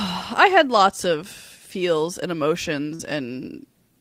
I had lots of feels and emotions and